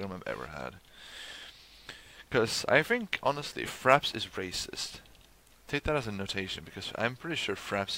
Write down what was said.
I've ever had. Because I think, honestly, Fraps is racist. Take that as a notation, because I'm pretty sure Fraps